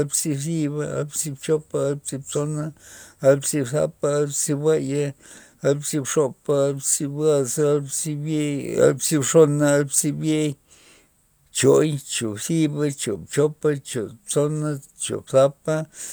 tzii thiba gal tzii chopa gal tzii tsona gal tzii thap a gal tzii bgay gal tzii xopa gal tzii bgaza gal tzii ye gal tzii xona gal tzii ye choo chops- choo thiba chop chopa choo tsona choo thapa